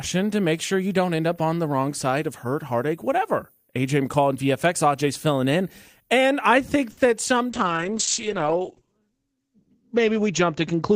caution to make sure you don't end up on the wrong side of hurt, heartache, whatever. AJ McCall and VFX, AJ's filling in. And I think that sometimes, you know, maybe we jump to